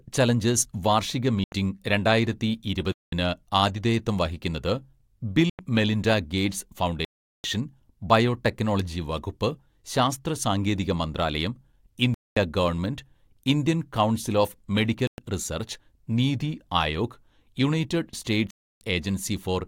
challenges വാർഷിക meeting രണ്ടായിരത്തി ഇരുപതിന്‌ ആതിഥേയത്വം വഹിക്കുന്നത് Bill Melinda Gates Foundation, biotechnology വകുപ്പ്, ശാസ്ത്ര സാങ്കേതിക മന്ത്രാലയം, India government, Indian Council of Medical Research, NITI Aayog, United States Agency four